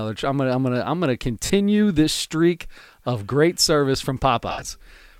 Tr- I'm gonna. I'm gonna. I'm gonna continue this streak of great service from Popeyes.